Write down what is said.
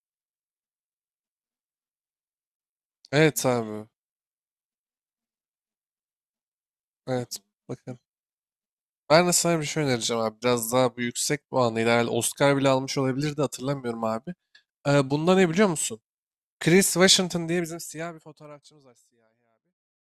Evet abi. Evet. Bakın. Ben de sana bir şey önereceğim abi. Biraz daha bu yüksek puanlıydı. Herhalde Oscar bile almış olabilirdi hatırlamıyorum abi. Eh, bunda ne biliyor musun? Chris Washington diye bizim siyah bir fotoğrafçımız var siyahi abi. Bir